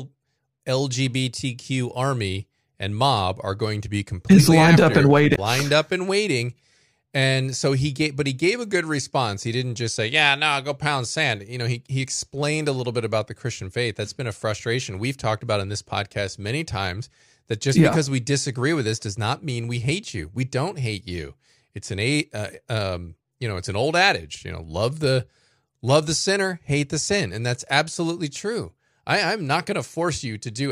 LGBTQ army and mob are going to be completely He's lined after. up and waiting. lined up and waiting. And so he gave, but he gave a good response. He didn't just say, "Yeah, no, go pound sand." You know, he he explained a little bit about the Christian faith. That's been a frustration we've talked about in this podcast many times that just yeah. because we disagree with this does not mean we hate you. We don't hate you. It's an a uh, um, you know, it's an old adage, you know, love the love the sinner, hate the sin, and that's absolutely true. I, I'm not going to force you to do